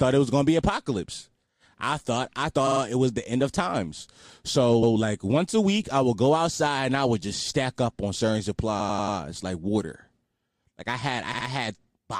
thought it was gonna be apocalypse. I thought I thought it was the end of times. So like once a week, I would go outside and I would just stack up on certain supplies like water. Like I had I had